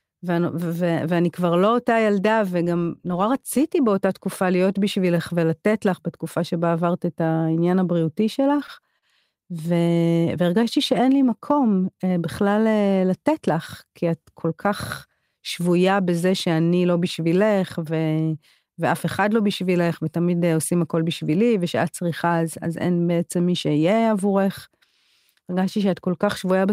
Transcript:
ואני, כבר לא אותה ילדה, וגם נורא רציתי באותה תקופה להיות בשבילך ולתת לך בתקופה שבה עברת את העניין הבריאותי שלך, ו, והרגשתי שאין לי מקום אה, בכלל אה, לתת לך, כי את כל כך שבויה בזה שאני לא בשבילך, ו, ואף אחד לא בשבילך, ותמיד אה, עושים הכל בשבילי, ושאת צריכה, אז, אז אין בעצם מי שיהיה עבורך. הרגשתי שאת כל כך שבויה